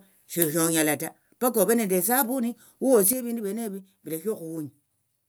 sho shonyola ta paka ove nende esavuni khuwosie evindu vienevi vileshe okhuhunya